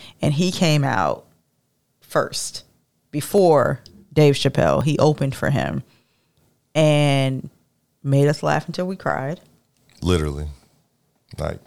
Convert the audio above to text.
And he came out first before Dave Chappelle. He opened for him and made us laugh until we cried. Literally. Like